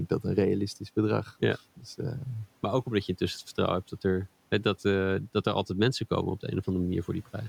ik dat een realistisch bedrag. dus, eh, maar ook omdat je intussen het vertrouwen hebt dat er dat, eh, dat er altijd mensen komen op de een of andere manier voor die prijs.